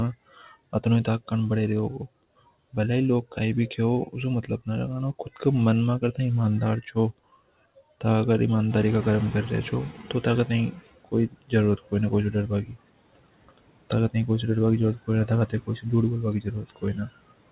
थाई कैंस डरना कि जरूरत नि हे